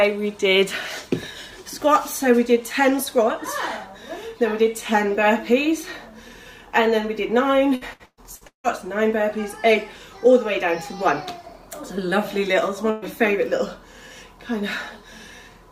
we did squats, so we did 10 squats, then we did 10 burpees and then we did 9 uh, squats, 9 burpees, 8 all the way down to 1. It's a lovely little, it's one of my favourite little kind of